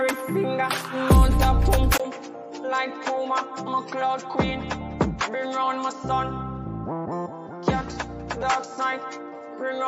finger, mount a pum-pum. Like Puma, my cloud queen. Bring round my son. Catch, dark side. Bring